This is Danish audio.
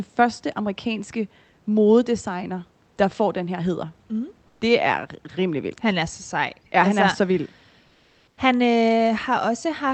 første amerikanske modedesigner, der får den her hedder. Mm. Det er rimelig vildt. Han er så sej. Ja, altså, han er altså, så vild. Han øh, har også